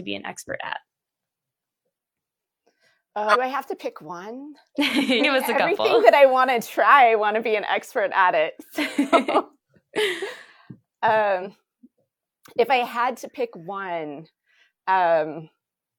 be an expert at? Oh, do I have to pick one? you give us a Everything couple. Everything that I want to try, I want to be an expert at it. So. um, if I had to pick one, um,